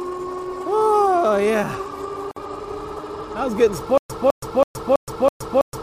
Oh yeah. I was getting spoiled